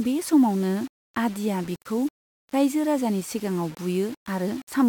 बे समावनो, आदिया बिखौ रायजो राजानि सिगाङाव बुयो आरो सामोल